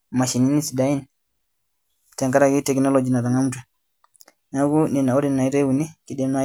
imashinini sidain tenkarake technology natang'amutua niaku ore nena oitei uni kidim naai